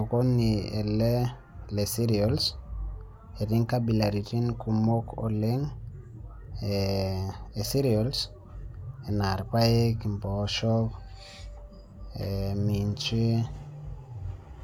osokoni ele le cereals, etii nkabilaritin kumok oleng e cereals, enaa irpaek, impoosho, minji,